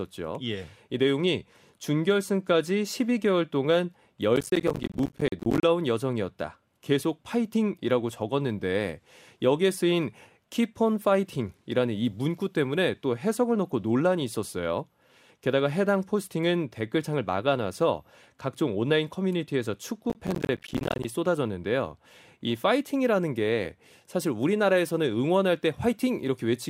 예. 이 내용이 준결승까지 12개월 동안 13경기 무패의 놀라운 여정이었다. 계속 파이팅이라고 적었는데 여기에 쓰인 keep on fighting이라는 이 문구 때문에 또 해석을 놓고 논란이 있었어요. 게다가 해당 포스팅은 댓글창을 막아놔서 각종 온라인 커뮤니티에서 축구 팬들의 비난이 쏟아졌는데요. 이 파이팅이라는 게 사실 우리나라에서는 응원할 때 화이팅 이렇게 외치긴